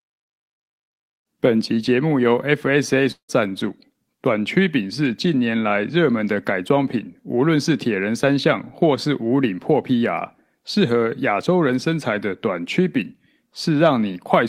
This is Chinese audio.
本期节目由 FSA 赞助。短曲柄是近年来热门的改装品，无论是铁人三项或是五领破皮牙，适合亚洲人身材的短曲柄是让你快